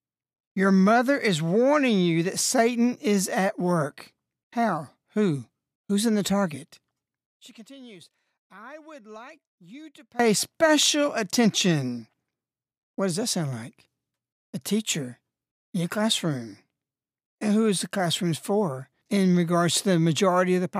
Your mother is warning you that Satan is at work. How? Who? Who's in the target? She continues, I would like you to pay special attention. What does that sound like? A teacher in a classroom. And who is the classroom for? in regards to the majority of the